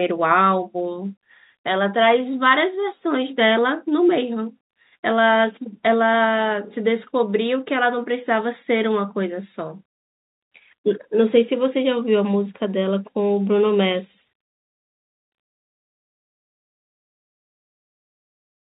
primeiro álbum. Ela traz várias versões dela no meio. Ela, ela se descobriu que ela não precisava ser uma coisa só. N- Não sei se você já ouviu a música dela com o Bruno Mars.